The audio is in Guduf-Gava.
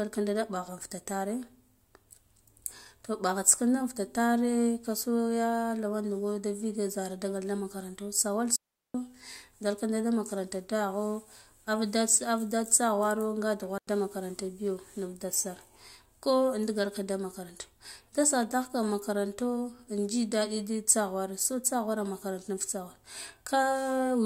kinda pakha tare to ɓakhata ƙindo inputo tare ka zo ya lawan chego ka viguka viga zan sawal da makaranto sawalta dat kinda makarant daghano av ave ded taaghwaro nga dughwara da makaranta biyo niko nuv dal sar nko indigalko makaranto da sadagh ko makaranta inji daɗi tsaghware so tsaghwara in makaranta niva tsaghwara ka